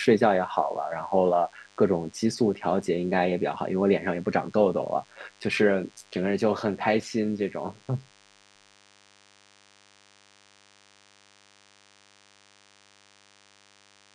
睡觉也好了，然后了各种激素调节应该也比较好，因为我脸上也不长痘痘了，就是整个人就很开心这种。